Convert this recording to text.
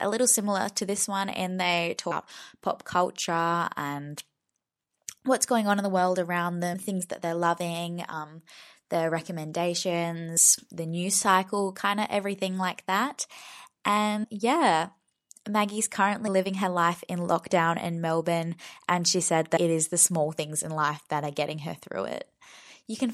a little similar to this one, and they talk about pop culture and what's going on in the world around them, things that they're loving, um, recommendations, the news cycle, kind of everything like that. And yeah, Maggie's currently living her life in lockdown in Melbourne, and she said it is the small things in life that are getting her through it. You can